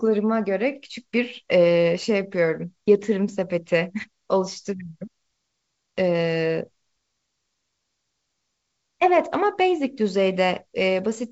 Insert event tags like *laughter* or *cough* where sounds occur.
duyduklarıma göre küçük bir e, şey yapıyorum. Yatırım sepeti *laughs* oluşturuyorum. E, evet ama basic düzeyde e, basit